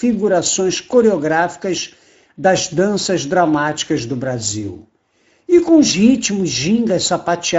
figurações coreográficas das danças dramáticas do Brasil? E com os ritmos, gingas, sapateados